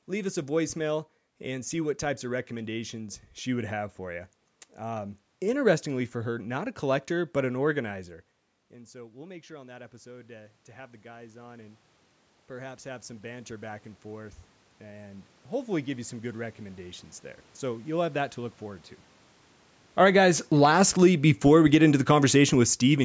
leave us a voicemail and see what types of recommendations she would have for you. Um, interestingly for her, not a collector, but an organizer. And so we'll make sure on that episode to, to have the guys on and perhaps have some banter back and forth and hopefully give you some good recommendations there. So you'll have that to look forward to. All right, guys, lastly, before we get into the conversation with Steve